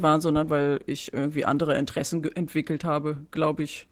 waren, sondern weil ich irgendwie andere Interessen entwickelt habe, glaube ich.